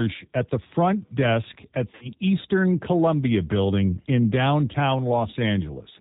at the front desk at Eastern Columbia building in downtown Los Angeles.